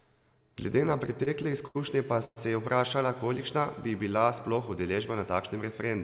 Glede na pretekle izkušnje pa se je vprašala, kolikšna bi bila sploh udeležba na takšnem referendumu.